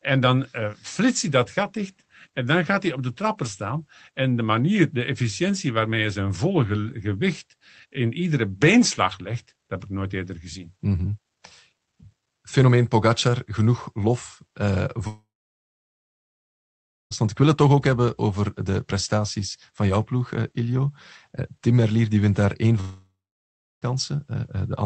En dan uh, flits hij dat gat dicht en dan gaat hij op de trapper staan. En de manier, de efficiëntie waarmee hij zijn volle gewicht in iedere beenslag legt, dat heb ik nooit eerder gezien. Mm Fenomeen Pogacar, genoeg lof eh, voor Want ik wil het toch ook hebben over de prestaties van jouw ploeg, eh, Ilio. Uh, Tim Merlier die wint daar één sprintkansen. de